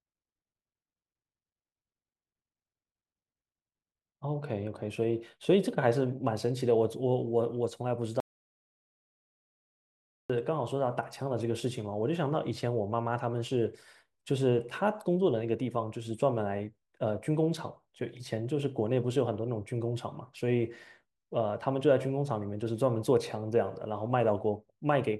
OK OK，所以所以这个还是蛮神奇的，我我我我从来不知道是刚好说到打枪的这个事情嘛，我就想到以前我妈妈他们是，就是她工作的那个地方就是专门来呃军工厂，就以前就是国内不是有很多那种军工厂嘛，所以呃他们就在军工厂里面就是专门做枪这样的，然后卖到国卖给